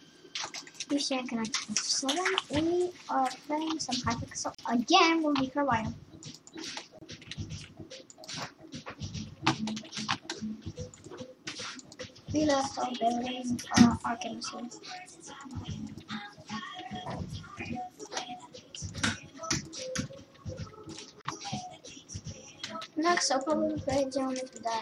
Lucian Connection 7. We are playing some Hypixel again. We'll be for a while. We lost all buildings, uh, our chemistries. Next, I'll probably play Down with the Dash